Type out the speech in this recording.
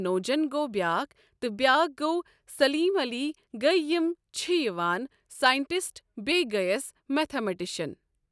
نوجن گوٚو بیٛاکھ تہٕ بیٛاکھ گوٚو سلیٖم علی گٔیہ یم چھ یوان ساینٹِسٹ بیٚیہِ گٔیَس میتھا مٹشن۔